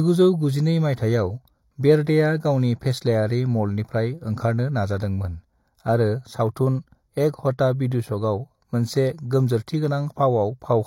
1992 मायथायाव, बेर्डेआ गावनि फेस्लायारि मल्डनिफ्राय ओंखारनो नाजादोंमोन आरो सावथुन एक होता विदुषकआव मोनसे गोमजोरथिगोनां फावाव फाव